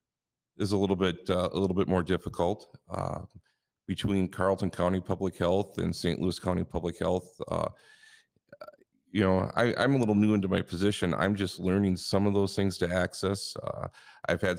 is a little bit uh, a little bit more difficult. Uh, between Carlton County Public Health and St. Louis County Public Health, uh, uh you know, I, am a little new into my position. I'm just learning some of those things to access. Uh, I've had